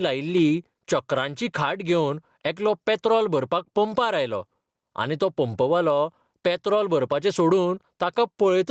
लायिल्ली चक्रांची खाट घेवन एकलो पॅत्रॉल भरपाक पंपार आयलो आनी तो पंपवालो पॅत्रॉल भरपाचें सोडून ताका पळयतच